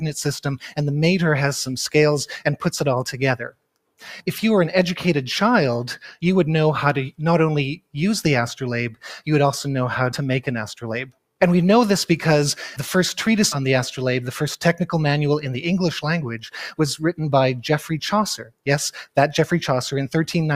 system, and the mater has some scales and puts it all together. If you were an educated child, you would know how to not only use the astrolabe, you would also know how to make an astrolabe. And we know this because the first treatise on the astrolabe, the first technical manual in the English language, was written by Geoffrey Chaucer. Yes, that Geoffrey Chaucer in 1391